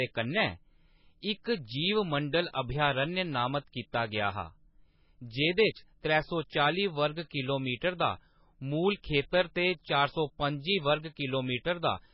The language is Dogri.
दे कन्नै इक जीवमंडल अभयारण्य नामत कीता गेआ हा, जेह्‌‌‌दे च त्रै सौ चालीं वर्ग किलोमीटर दा मूल खेतर ते चार सौ पंजी वर्ग किलोमीटर दा